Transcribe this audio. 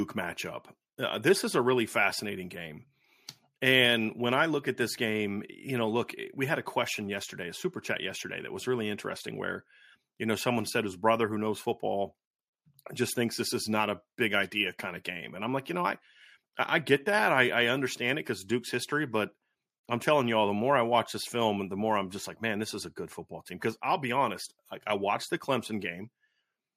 matchup. Uh, this is a really fascinating game. And when I look at this game, you know, look, eh, we had a question yesterday, a super chat yesterday that was really interesting where, you know, someone said his brother who knows football just thinks this is not a big idea kind of game. And I'm like, you know, I I get that. I, I understand it because Duke's history, but I'm telling y'all, the more I watch this film and the more I'm just like, man, this is a good football team. Because I'll be honest, like I watched the Clemson game